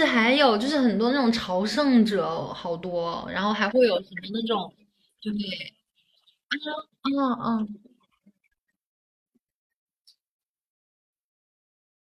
还有就是很多那种朝圣者哦好多哦然后还会有什么那种，对，嗯嗯，